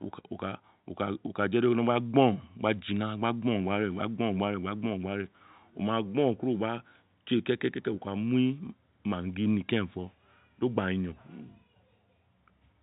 wo ka je do o ka gboron gba gboron gba aboron gba re o ma gboron kuro gba ese ke ke ke wo ka mi maggi ni kerenfo